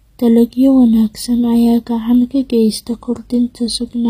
Dalagyo wanaagsan ayaa gacan ka geysta kordhinta sugnaanta